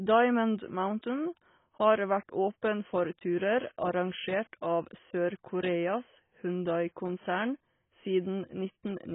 Diamond Mountain har vært åpen for turer arrangert av Sør-Koreas Hyundai-konsern siden